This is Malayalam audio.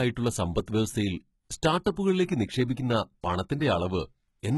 ആയിട്ടുള്ള സമ്പദ് വ്യവസ്ഥയിൽ സ്റ്റാട്ടപ്പുകളിലേക്ക് നിക്ഷേപിക്കുന്ന പണത്തിന്റെ അളവ്